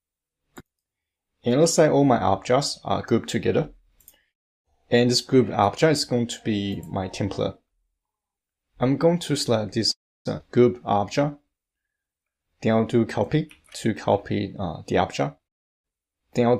And it looks like all my objects are grouped together. And this grouped object is going to be my template. I'm going to select this uh, group object then I'll do copy to copy uh, the object. Then I'll